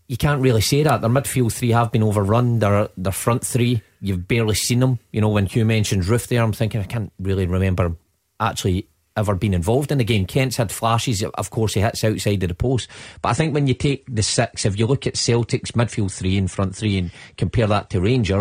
you can't really say that. Their midfield three have been overrun. Their their front three, you've barely seen them. You know, when Hugh mentioned Roofe there, I'm thinking I can't really remember actually ever been involved in the game. Kent's had flashes, of course, he hits outside of the post. But I think when you take the six, if you look at Celtic's midfield three and front three and compare that to Rangers,